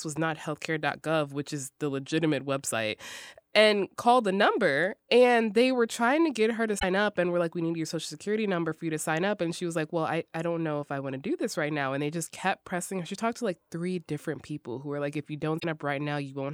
was not healthcare.gov, which is the legitimate website and called the number and they were trying to get her to sign up and were like we need your social security number for you to sign up and she was like well i, I don't know if i want to do this right now and they just kept pressing her she talked to like three different people who were like if you don't up right now you won't